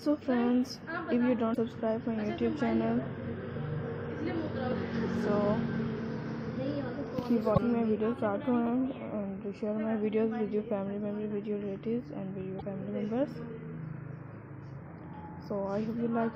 So friends, if you don't subscribe my YouTube channel, so Keep watching my videos, start to and, and to share my videos with your family members, with your relatives, and with your family members. So I hope you like